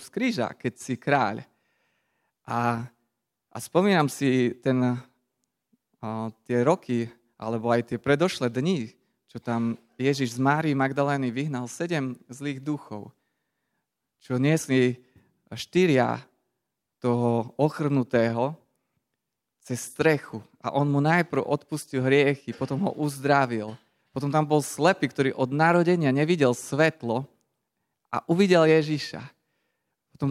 z kríža, keď si kráľ. A, a spomínam si ten, o, tie roky, alebo aj tie predošlé dni, čo tam Ježiš z Márii Magdalény vyhnal sedem zlých duchov, čo niesli štyria toho ochrnutého, cez strechu a on mu najprv odpustil hriechy, potom ho uzdravil. Potom tam bol slepý, ktorý od narodenia nevidel svetlo a uvidel Ježiša. Potom